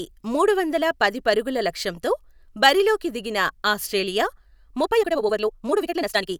మూడువందల పది పరుగుల లక్ష్యంతో బరిలోకి దిగిన ఆస్ట్రేలియా, ముప్పైఒకటవ ఓవర్లో మూడు వికెట్ల నష్టానికి